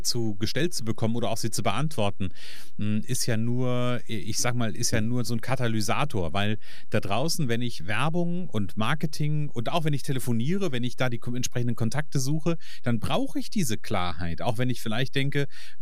zu gestellt zu bekommen oder auch sie zu beantworten, hm, ist ja nur, ich sag mal, ist ja nur so ein Katalysator, weil da draußen, wenn ich Werbung und Marketing und auch wenn ich telefoniere, wenn ich da die entsprechenden Kontakte suche, dann brauche ich diese Klarheit. Auch wenn ich vielleicht denke,